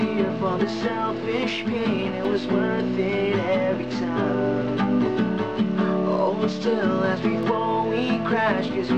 fear for the selfish pain, it was worth it every time. Oh, still as before we crash, cause